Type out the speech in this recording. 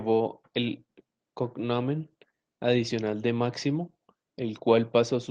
llevó el "cognomen" adicional de Máximo, el cual pasó a